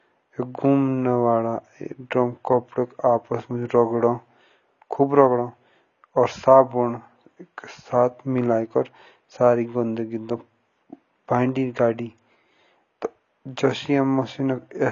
घुमणो वाला ड्रम कपड़े आपस माज रगड़ो कब रगड़ो और साबुनक साथ मिलाकर सारी गंदगी दो भाइंदी गाड़ी।